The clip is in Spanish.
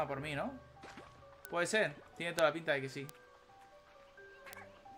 por mí, ¿no? Puede ser. Tiene toda la pinta de que sí.